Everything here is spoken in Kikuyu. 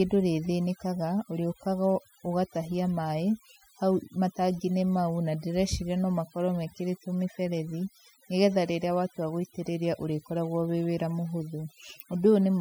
ndũrĩthĩnĩkaga, ũrĩũkaga ũgatahia maĩ hau matangi-inĩ mau na ndĩreciria no makorwo mekĩrĩtwo mĩberethi, nĩ getha rĩrĩa watua gũitĩrĩria ũrĩkoragwo wĩ wĩra mũhũthũ. Ũndũ ũyũ nĩ